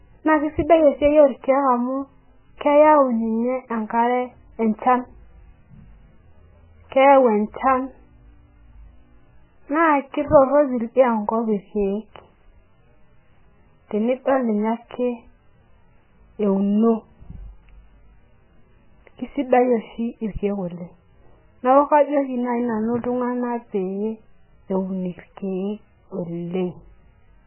na kesidai esiai orkiek amu keyau ninye enkare enchan keyau enchan na kitoropil enchan irkiek tenidol euno Kesidai irkiek oleng neaku kajoki ltunganak peun irkiek oleng.